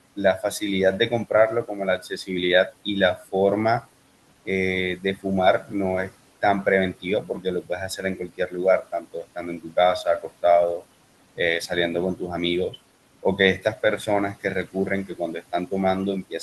la facilidad de comprarlo como la accesibilidad y la forma eh, de fumar no es tan preventiva porque lo puedes hacer en cualquier lugar, tanto estando en tu casa, acostado, eh, saliendo con tus amigos, o que estas personas que recurren, que cuando están tomando empiezan